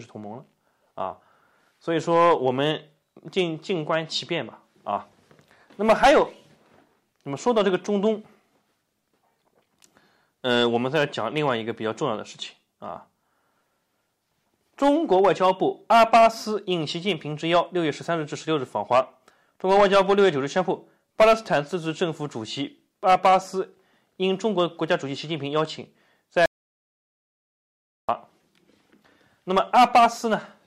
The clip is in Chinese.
事同盟了啊，所以说我们静静观其变吧啊。那么还有，那么说到这个中东，呃，我们来讲另外一个比较重要的事情啊。中国外交部，阿巴斯应习近平之邀，六月十三日至十六日访华。中国外交部六月九日宣布，巴勒斯坦自治政府主席阿巴斯，因中国国家主席习近平邀请，在华。那么阿巴斯呢，